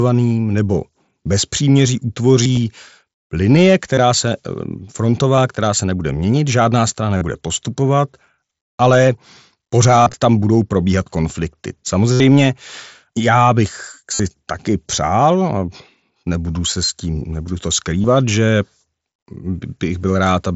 nebo bez příměří utvoří linie, která se, eh, frontová, která se nebude měnit, žádná strana nebude postupovat, ale pořád tam budou probíhat konflikty. Samozřejmě já bych si taky přál, a nebudu se s tím, nebudu to skrývat, že bych byl rád,